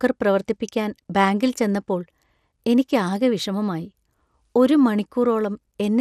പ്രവർത്തിപ്പിക്കാൻ ബാങ്കിൽ ചെന്നപ്പോൾ എനിക്കാകെ വിഷമമായി , ഒരു മണിക്കൂറോളം എന്നെ